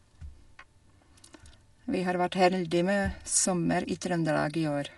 Vi har vært heldig med sommer i Trøndelag i år.